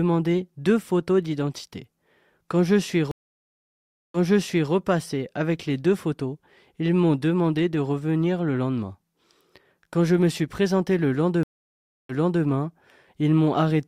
demandé deux photos d'identité. Quand je suis repassé avec les deux photos, ils m'ont demandé de revenir le lendemain. Quand je me suis présenté le lendemain, ils m'ont arrêté